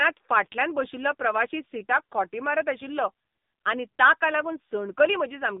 फाटल्यान बशिल्लो प्रवाशी सिटाक खोंटी मारत आशिल्लो आनी ताका लागून सणकली म्हजी सामकी.